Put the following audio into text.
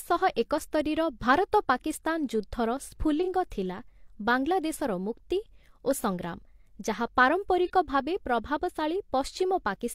ଉଣେଇଶଶହ ଏକସ୍ତରିର ଭାରତ ପାକିସ୍ତାନ ଯୁଦ୍ଧର ସ୍ଫୁଲିଙ୍ଗ ଥିଲା ବାଂଲାଦେଶର ମୁକ୍ତି ଓ ସଂଗ୍ରାମ, ଯାହା ପାରମ୍ପରିକ ଭାବେ ପ୍ରଭାବଶାଳୀ ପଶ୍ଚିମ